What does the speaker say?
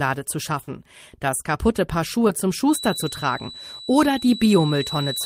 zu schaffen, das kaputte Paar Schuhe zum Schuster zu tragen oder die Biomülltonne zu säubern.